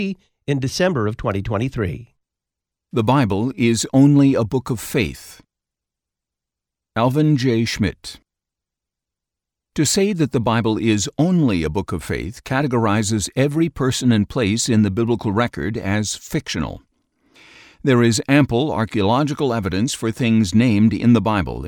in December of 2023. The Bible is only a book of faith. Alvin J. Schmidt to say that the Bible is only a book of faith categorizes every person and place in the biblical record as fictional. There is ample archaeological evidence for things named in the Bible,